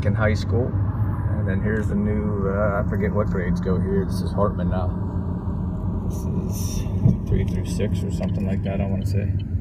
High School. And then here's the new, uh, I forget what grades go here. This is Hartman now. This is three through six or something like that, I want to say.